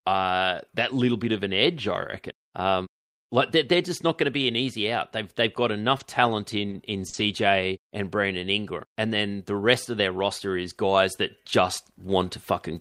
uh, that little bit of an edge, I reckon. Um, like they're, they're just not going to be an easy out. They've they've got enough talent in in CJ and Brandon Ingram, and then the rest of their roster is guys that just want to fucking